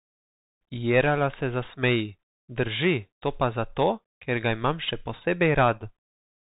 Jerala se zasmeji: "Drži, to pa zato, ker ga imam še posebej rad.